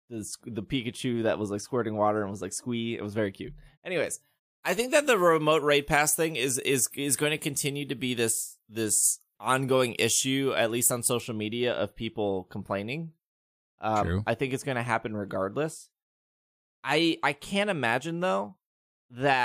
the the Pikachu that was like squirting water and was like squee. It was very cute. Anyways, I think that the remote raid pass thing is is is going to continue to be this this ongoing issue, at least on social media, of people complaining. Um, True. I think it's going to happen regardless. I I can't imagine though that